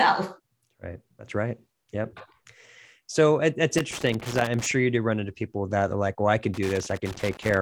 yourself? Right. That's right. Yep. So it, that's interesting because I'm sure you do run into people that are like, "Well, I can do this. I can take care